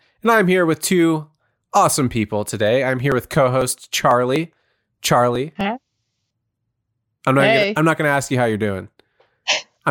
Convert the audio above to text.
and I'm here with two awesome people today. I'm here with co host Charlie. Charlie. I'm not, hey. gonna, I'm not gonna ask you how you're doing. I'm